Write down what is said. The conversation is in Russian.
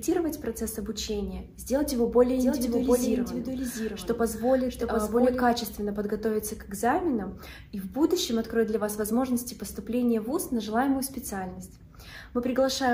скорректировать процесс обучения, сделать его более индивидуализированным, что позволит э, более качественно подготовиться к экзаменам и в будущем откроет для вас возможности поступления в ВУЗ на желаемую специальность. Мы приглашаем